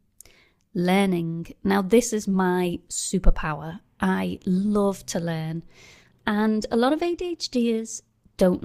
Learning. Now, this is my superpower. I love to learn. And a lot of ADHDers don't